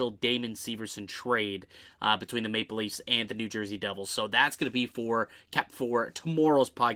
Damon Severson trade uh, between the Maple Leafs and the New Jersey Devils. So that's going to be for cap for tomorrow's